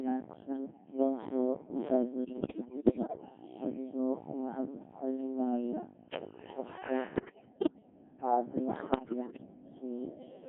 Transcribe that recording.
wanaagsan loo soo gabagabeeyo, adigoo u mahadcelinaya qofka aad la hadlaysay.